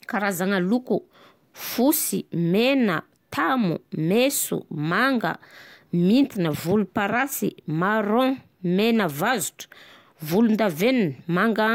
Karazagna loko: fosy, mena, tamo, menso, manga, mintina, volom-parasy, marron, mena vazotra, volon-davenona, manga